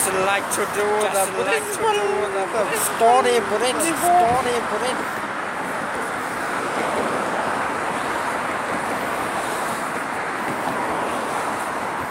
Just like to do the Brisbane, the story Bridge Walk.